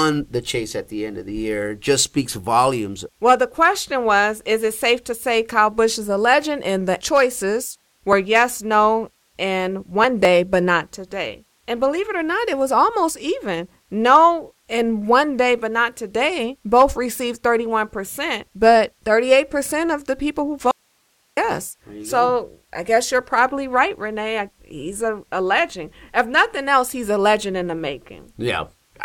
the chase at the end of the year just speaks volumes. Well, the question was is it safe to say Kyle Busch is a legend? And the choices were yes, no, and one day, but not today. And believe it or not, it was almost even. No and one day, but not today, both received 31%, but 38% of the people who voted yes. So go. I guess you're probably right, Renee. I, he's a, a legend. If nothing else, he's a legend in the making. Yeah.